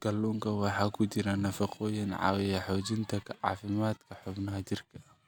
Kalluunka waxaa ku jira nafaqooyin caawiya xoojinta caafimaadka xubnaha jirka.